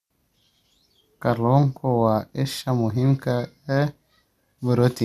Kalluunku waa isha muhiimka ah ee borotiinka.